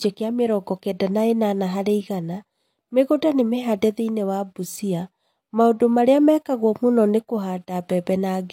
ki͂a mi͂rongo kenda na i͂nana hari͂ igana ,mi͂gunda ni mihande thi͂ini͂ wa Busia, mau͂ndu mari͂a mekagwo mu͂no ni ku͂handa mbebe na